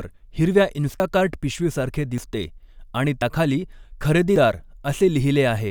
हिरव्या इंस्टाकार्ट पिशवीसारखे दिसते आणि त्याखाली 'खरेदीदार' असे लिहिले आहे.